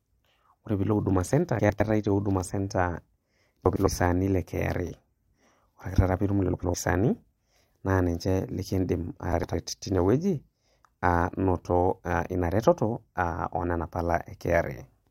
ore pee ilo Huduma Center keatai te Huduma center iloopisaini le KRA naa ninche lekindim ataret teine wueji pee itum ainoto Ina retoto oo Nena pala e KRA.